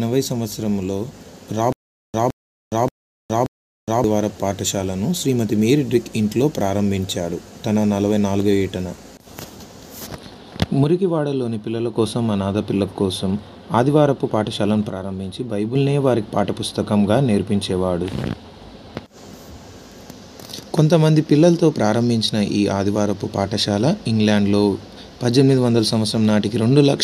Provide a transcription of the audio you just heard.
ఎనభై సంవత్సరంలో రాబర్ట్ ఆదివార పాఠశాలను శ్రీమతి మేరీ డ్రిక్ ఇంట్లో ప్రారంభించాడు తన నలభై నాలుగో ఏటన మురికివాడలోని పిల్లల కోసం అనాథ పిల్లల కోసం ఆదివారపు పాఠశాలను ప్రారంభించి బైబిల్నే వారికి పాఠపుస్తకంగా నేర్పించేవాడు కొంతమంది పిల్లలతో ప్రారంభించిన ఈ ఆదివారపు పాఠశాల ఇంగ్లాండ్లో పద్దెనిమిది వందల సంవత్సరం నాటికి రెండు